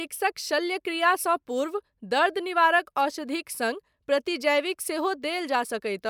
एपेंडिक्सक शल्यक्रियासँ पूर्व दर्द निवारक औषधिक सङ्ग प्रतिजैविक सेहो देल जा सकैत